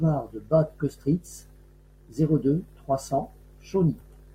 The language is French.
de Bad Kostritz, zéro deux, trois cents, Chauny